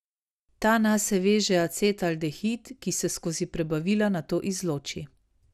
Ta nase veže acetaldehid, ki se skozi prebavila nato izloči.